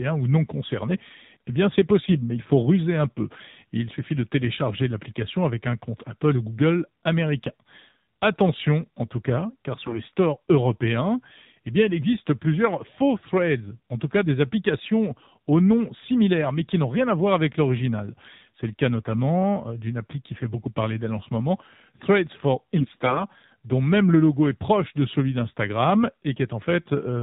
ou non concerné, eh bien c'est possible, mais il faut ruser un peu. Il suffit de télécharger l'application avec un compte Apple ou Google américain. Attention en tout cas, car sur les stores européens, eh bien, il existe plusieurs faux threads, en tout cas des applications au nom similaire, mais qui n'ont rien à voir avec l'original. C'est le cas notamment euh, d'une appli qui fait beaucoup parler d'elle en ce moment, Threads for Insta, dont même le logo est proche de celui d'Instagram et qui est en fait euh,